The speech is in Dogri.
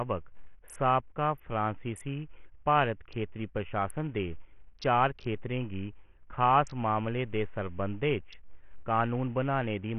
मताबक, साबका फ्रांसीसी भारत खेतरी प्रशासन दे चार खेतरें गी खास मामलें दे सरबंधै च कनून बनाने दी